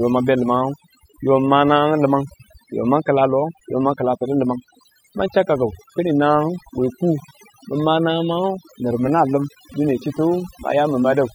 yo ma be limang yo n ma nangang limang yo ma kila lo ma kila tidu limag ma chau kaku kini nangang magu nir mina a lim dine chitu ma ya mi mada